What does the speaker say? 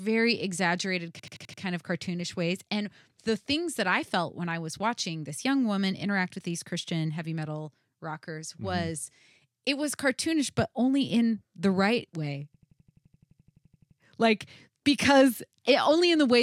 very exaggerated kind of cartoonish ways. And the things that I felt when I was watching this young woman interact with these Christian heavy metal rockers mm-hmm. was mm-hmm. it was cartoonish, but only in the right way. Like because it, only in the way